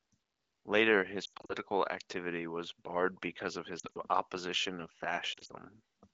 Later his political activity was barred because of his opposition of Fascism.